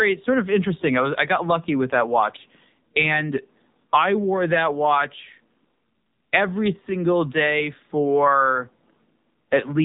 very sort of interesting. I was I got lucky with that watch, and I wore that watch every single day for at